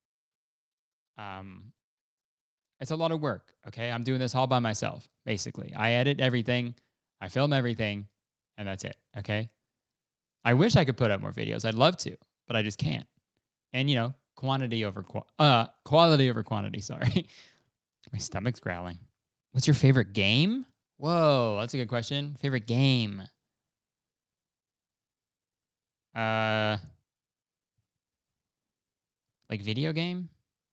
Um, it's a lot of work. Okay. I'm doing this all by myself, basically. I edit everything, I film everything, and that's it. Okay. I wish I could put out more videos. I'd love to, but I just can't. And, you know, quantity over qu- uh, quality over quantity. Sorry. My stomach's growling. What's your favorite game? Whoa, that's a good question. Favorite game? Uh, like video game?